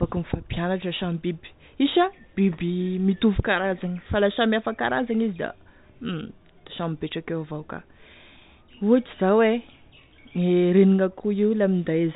afaky mifampianatry e samy biby, izy sa da biby mitovy karazany fa la samy hafa karazany izy da hum samy mipetraky eo avao ka, ohatry zao ein e renin'akoho io laha minday e